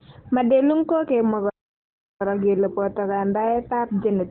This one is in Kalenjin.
Madelung Ko gemwa kora kele poto kandaet ap genetics.